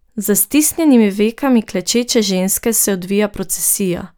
Za stisnjenimi vekami klečeče ženske se odvija procesija.